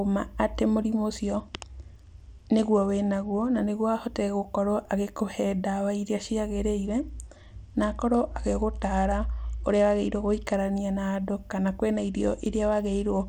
ũma atĩ mũrimũ ũcio nĩguo wĩnaguo, na nĩguo ahote gũkorwo agĩkũhe ndawa iria ciagĩrĩire, na akorwo agĩgũtara ũrĩa wagĩrĩirwo gwĩikarania nandũ, kana kwĩna irio iria wagĩrĩirwo